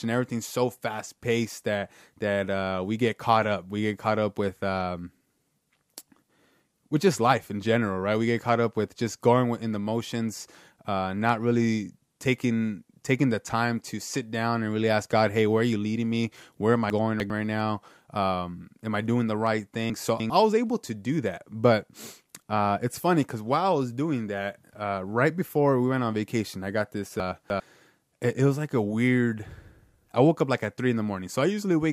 and everything's so fast paced that that uh, we get caught up. We get caught up with. Um, with just life in general, right? We get caught up with just going in the motions, uh, not really taking taking the time to sit down and really ask God, "Hey, where are you leading me? Where am I going right now? Um, am I doing the right thing? So I was able to do that. But uh, it's funny because while I was doing that, uh, right before we went on vacation, I got this. Uh, it, it was like a weird. I woke up like at three in the morning. So I usually wake